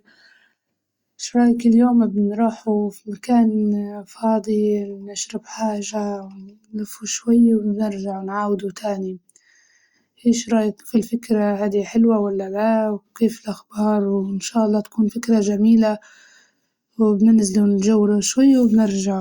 إيش رأيك اليوم بنروحوا في مكان فاضي نشرب حاجة ونلفوا شوية ونرجع ونعاودوا تاني؟ إيش رأيك في الفكرة هادي ؟ حلوة ولا لا؟ وكيف الأخبار؟ وإن شاء الله تكون فكرة جميلة وبننزلوا نتجولوا شوية وبنرجعوا.